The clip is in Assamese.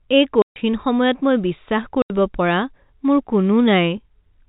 এই কঠিন সময়ত মই বিশ্বাস কৰিব পৰা মোৰ কোনো নাই।